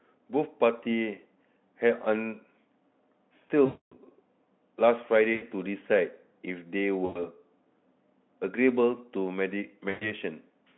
both party had until last Friday to decide if they were agreeable to mediation